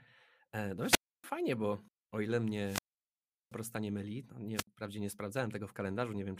E, no fajnie, bo o ile mnie prosta nie myli, no nie, wprawdzie nie sprawdzałem tego w kalendarzu, nie wiem